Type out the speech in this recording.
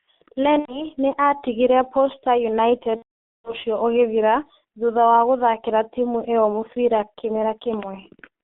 Lenny, nĩ atigire Posta United ũcio ũkithira thutha wa kũthakira timu ĩo mũbira kĩmera kĩmwe.